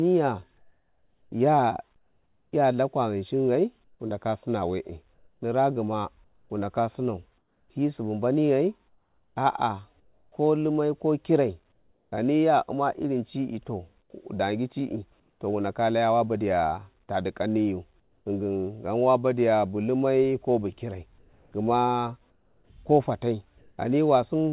ya lhakwa ghinshing ghai wu ndaka sina we`e ni raa gma wu ndaka sinau hi subu mbani ghani